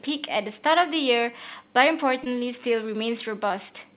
peak at the start of the year but importantly still remains robust